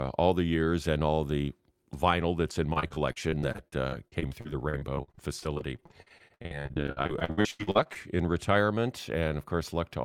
uh, all the years and all the vinyl that's in my collection that uh, came through the Rainbow facility. And uh, I, I, wish you luck in retirement, and of course, luck to